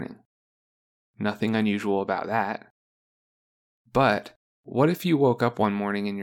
Nothing unusual about that. But what if you woke up one morning in